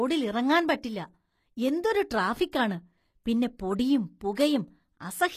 റോഡില്‍ ഇറങ്ങാന്‍ പറ്റില്ല, എന്തൊരു ട്രാഫിക്കാണ്, പിന്നെ പൊടിയും പുകയും